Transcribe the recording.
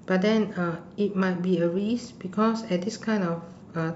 but then uh it might be a risk because at this kind of uh